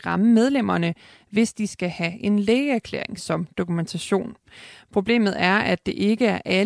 at ramme medlemmerne, hvis de skal have en lægeerklæring som dokumentation. Problemet er, at det ikke er alle